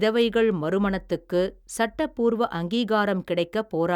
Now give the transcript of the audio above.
விதவைகள் மறுமணத்துக்கு, சட்டபூர்வ அங்கீகாரம் கிடைக்க